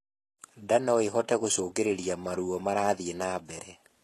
Ndaa noĩhote gũcũngĩrĩrĩa maruo marathie nambere